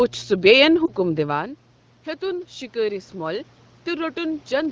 وُچھ سُہ بیٚین حُکُم دِوان، ہیوٚتُن شِکٲرِس مٔو٘لہِ، تہٕ روٚٹُن